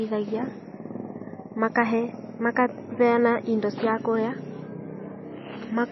makaheyana indo cia kũrĩa,